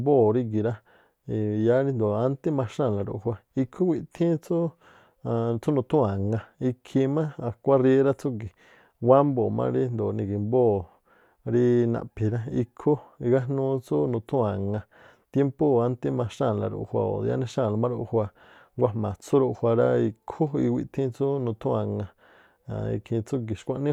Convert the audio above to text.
rígi̱ rá. Yáá rijndo̱o ántí maxnáa̱la ruꞌjua ikhú iwithíín tsú nuthúu̱n aŋa, ikhí má akuán riérá tsúgi̱, wánbuu̱n má rijndoo̱ nigi̱mbóo̱ ríí naꞌphi̱ rá, ikhú igájnúú tsú nuthúu̱n a̱ŋa̱. Tiémpúu̱ ántí maxnáa̱la ruꞌjua o̱ yáá nexnáa̱la má ruꞌjua nguá jma̱ atsú ruꞌjua rá, ikhú iwiꞌthíín tsú nuthúu̱n a̱ŋa̱, aan ikhiin tsúgi̱. Xkua̱nii